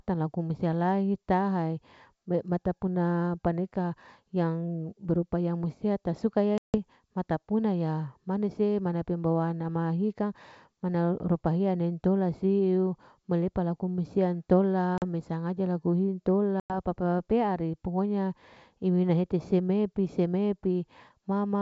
laku musia taeta tahaie, matapuna paneka yang berupa musia tasukaae kapunaya, manese mane pembawaan ama hi kang mana rupa hia intola siu, sia intola mai sangaja laku intola la papa peari, pokonya imina hete seme pi seme ma